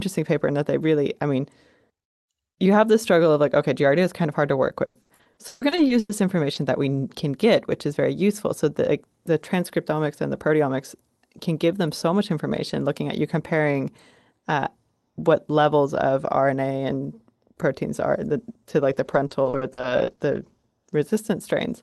interesting paper in that they really, I mean, you have this struggle of like, okay, Giardia is kind of hard to work with. So we're going to use this information that we can get, which is very useful. So the, the transcriptomics and the proteomics can give them so much information looking at you comparing uh, what levels of RNA and proteins are the, to like the parental or the, the resistant strains